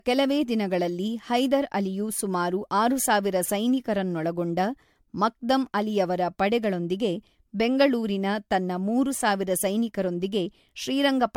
ಕೆಲವೇ ದಿನಗಳಲ್ಲಿ ಹೈದರ್ ಅಲಿಯು ಸುಮಾರು ಆರು ಸಾವಿರ ಸೈನಿಕರನ್ನೊಳಗೊಂಡ ಮಕ್ದಮ್ ಅಲಿಯವರ ಪಡೆಗಳೊಂದಿಗೆ, ಬೆಂಗಳೂರಿನ ತನ್ನ ಮೂರು ಸಾವಿರ ಸೈನಿಕರೊಂದಿಗೆ, ಶ್ರಿರಂಗಪಟ್ಟಣದ